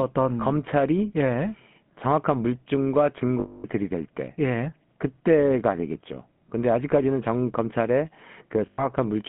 어떤 검찰이 예. 정확한 물증과 증거를 들이댈 때 예. 그때가 되겠죠. 근데 아직까지는 정 검찰의 그 정확한